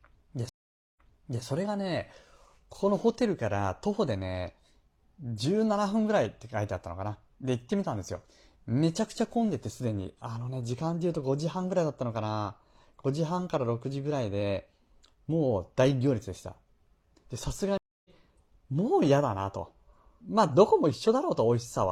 で、それがね、このホテルから徒歩でね、17分ぐらいって書いてあったのかな。で、行ってみたんですよ。めちゃくちゃ混んでてすでに、あのね、時間で言うと5時半ぐらいだったのかな。5時半から6時ぐらいで、もう大行列でした。で、さすがもう嫌だなと。まあ、どこも一緒だろうと、美味しさ